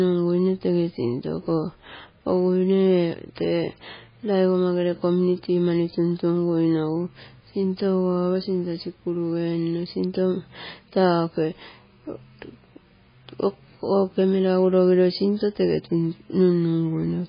nunnunguine rese sintoko, oguine tee raigomma gere community tuntunguinogu intoko sinto sikuru enino, sinto taa oke oke meragu rogiro sinto tege nunnungui,